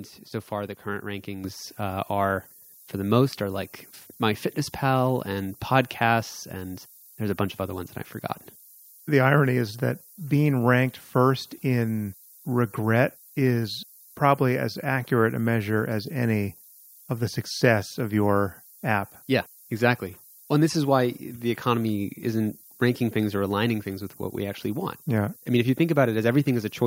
so far, the current rankings uh, are for the most are like My Fitness Pal and podcasts, and there's a bunch of other ones that I forgot the irony is that being ranked first in regret is probably as accurate a measure as any of the success of your app. Yeah, exactly. Well, and this is why the economy isn't ranking things or aligning things with what we actually want. Yeah. I mean, if you think about it as everything is a choice